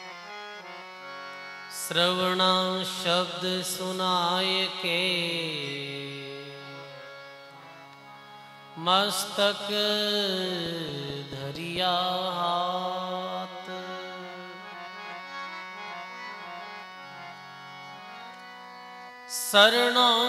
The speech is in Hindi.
श्रवणा शब्द सुनाय के मस्तक धरिया हाथ शरणों